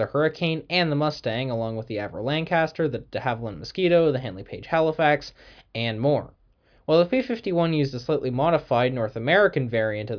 Hurricane, and the Mustang, along with the Avro Lancaster, the de Havilland Mosquito, the Handley Page Halifax, and more. While the P 51 used a slightly modified North American variant of